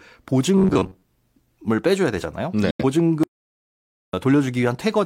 보증금을 빼줘야 되잖아요. 네. 보증금을 어, 돌려주기 위한 퇴거